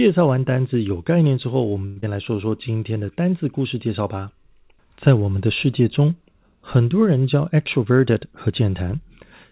绍完单字有概念之后，我们便来说说今天的单字故事介绍吧。在我们的世界中，很多人叫 extroverted 和健谈，